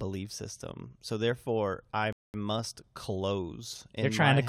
belief system, so therefore I must close. They're trying to head.